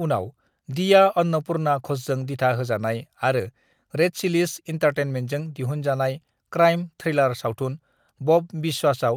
उनाव दीया अन्नपुर्णा घ'षजों दिथा होजानाय आरो रेड चिलीज एन्टारटेन्टमेनजों दिहुनजानाय क्राइम थ्रिलार सावथुन बब बिस्वासआव